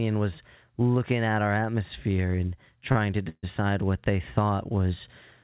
was looking at our atmosphere and trying to decide what they thought was